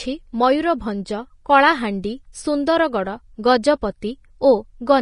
Mayurbhanj, Kalahandi, Sundargarh, Gajapati ଓ